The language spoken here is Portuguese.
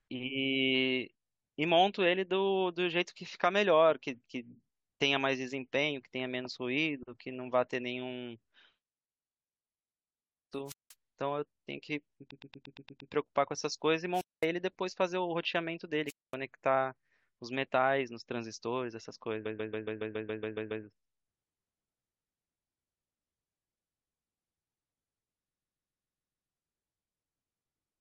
e, e monto ele do, do jeito que ficar melhor, que, que tenha mais desempenho, que tenha menos ruído, que não vá ter nenhum Então eu tenho que me preocupar com essas coisas e ele e depois fazer o roteamento dele, conectar os metais nos transistores, essas coisas.